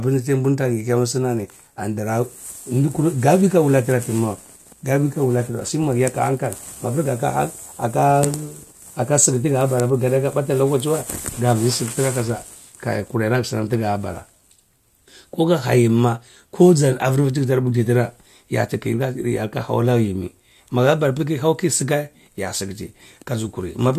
ni tiyi mbur ntani nani ani dara ndkkura ga bwai kawatra krmawaz gur ka wulatra so mag eyi aka hankal mapr gaka gaka sai tga bata lokaci wai yambzi sktra kaza kayi kurai nag snam tga bara ko ka haima ko dzani avr vr tgtara buktitra kiyi ya lka hau lag yimi maga barakiyi ya skti kaz kuri mapr